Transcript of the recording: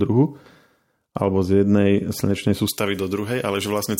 druhu alebo z jednej slnečnej sústavy do druhej, ale že vlastne